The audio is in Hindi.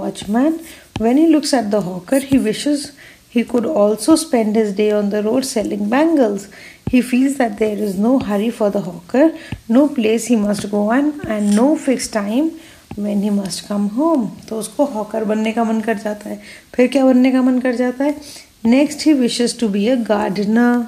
watchman when he looks at the hawker he wishes he could also spend his day on the road selling bangles. He feels that there is no hurry for the hawker, no place he must go on, and no fixed time when he must come home. तो उसको हॉकर बनने का मन कर जाता है फिर क्या बनने का मन कर जाता है Next, he wishes to be a gardener.